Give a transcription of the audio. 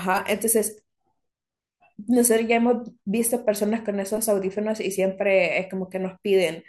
Ajá, entonces nosotros ya hemos visto personas con esos audífonos y siempre es como que nos piden